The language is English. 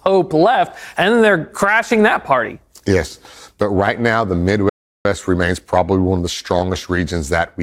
hope left, and then they're crashing that party. Yes. But right now, the Midwest remains probably one of the strongest regions that